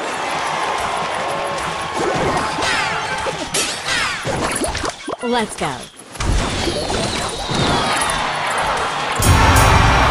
Let's go. The